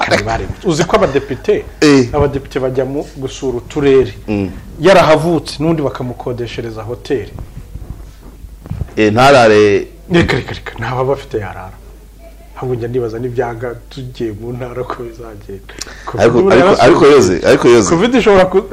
uzi ko abadepite abadepite bajya gusura uturere mm. yarahavutse n'undi bakamukodeshereza hoteli intarare eh, reka reka reka ntaba bafite yarara ntabwo njya nibaza n'ibyanga tugiye mu ntara ko bizagenda ariko yoze ariko yoze covid ishobora